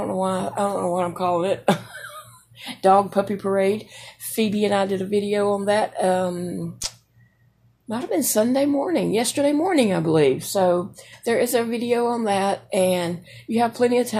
don't know why. I don't know what I'm calling it. dog puppy parade. Phoebe and I did a video on that. Um, might have been Sunday morning, yesterday morning, I believe. So there is a video on that, and you have plenty of